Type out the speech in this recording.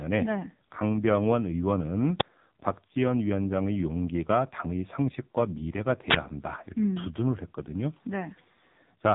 네. 강병원 의원은 박지연 위원장의 용기가 당의 상식과 미래가 돼야 한다 이렇게 음. 두둔을 했거든요. 네. 자